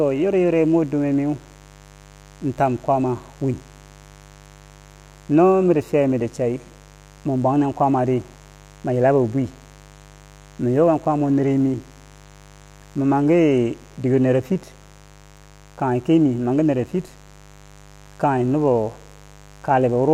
yoryare mor dumemiyeu tam kwaama win no miti fiyai miti chai bwengten kwaamati ma yilabo bwi mi yoken kwaama mor neremi mi manki diker nero fit kanghe kemi, mi manki nero kanghe nubo kale wuro